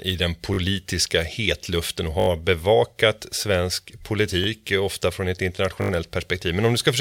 i den politiska hetluften och har bevakat svensk politik, ofta från ett internationellt perspektiv. Men om du ska